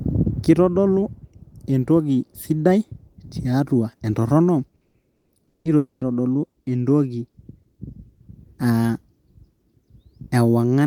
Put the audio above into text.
kitodolu entoki sidai tiatua entorrono nitoki aitodolu entoki aa ewang'an